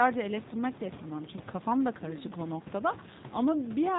eleştirmek de istemiyorum. Çünkü kafam da karışık hmm. o noktada. Ama bir